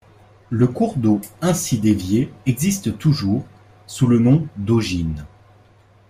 Le cours d'eau ainsi dévié existe toujours, sous le nom d'Augine.